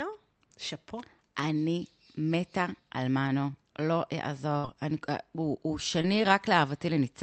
שאפו. אני מתה על מנו, לא יעזור. אני, אה, הוא, הוא שני רק לאהבתי לניצן.